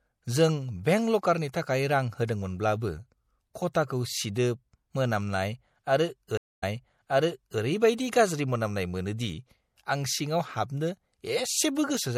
जों बेंक लकारनि थाखाय रां होदोंमोनब्लाबो, खथाखौ सिदोब मोनामनाय आरो ओरैबायदि गाज्रि मोनामनाय मोनो दि आं सिङाव हाबनो एसेबो गोसो